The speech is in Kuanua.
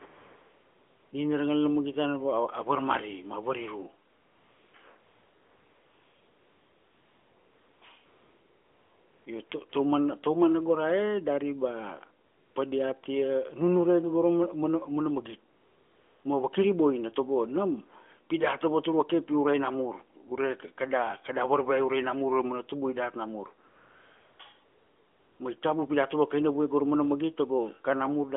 nina ra ngal na magit tana go a varmari ma variru. Ia ta, taumana go ra e dari ba, padiata nunure ge gora mana mana mana magit. Ma vakiri boina tago, nam pi data vatur vake pi ure namur. Ure kada, kada varvai ure namur ure ra mana tubui dat namur. Ma i tabu pi data vakaina vue go ra mana magit tago, kanamur